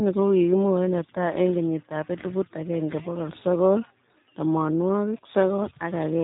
kokimwoe netai en kenyitab elput agenge pokol sokol tomonwogik sokol ak